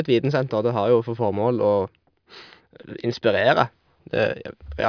et vitensenter, det har jo for formål å inspirere